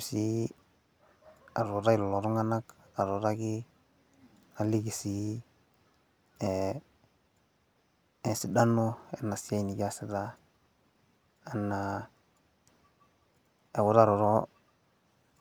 sii atuutai lelo tunganak atuutaki, naliki sii esidano ena siai nikiasita anaa eutaroto